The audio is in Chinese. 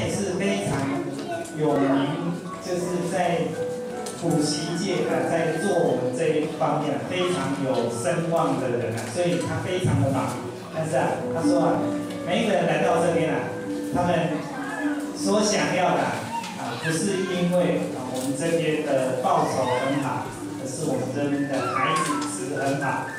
也是非常有名，就是在。补习界啊，在做我们这一方面非常有声望的人啊，所以他非常的忙。但是啊，他说啊，每一个人来到这边啊，他们所想要的啊，不是因为啊我们这边的报酬很好，而是我们这边的孩子的很好。